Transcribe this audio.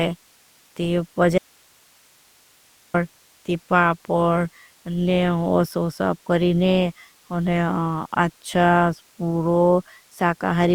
ती बजारी पापड ती पापड ने ऐसो सब। करेने अच्छा पूरो साकाहरी